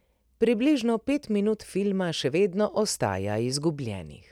Približno pet minut filma še vedno ostaja izgubljenih.